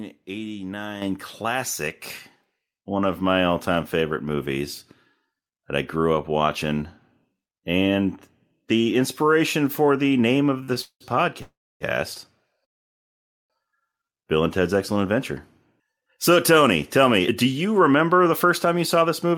1989 classic, one of my all time favorite movies that I grew up watching, and the inspiration for the name of this podcast Bill and Ted's Excellent Adventure. So, Tony, tell me, do you remember the first time you saw this movie?